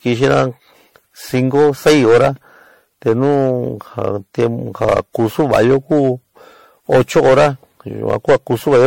kixiná cinco, sei hora te nu ja tiem ja kusu vaayo ku ocho horá yuan ku a kusú va'ayo